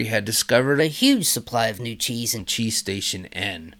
had discovered a huge supply of new cheese in Cheese Station N.